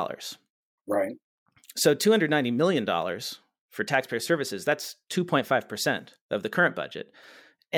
dollars, right? So two hundred ninety million dollars for taxpayer services, that's 2.5% of the current budget.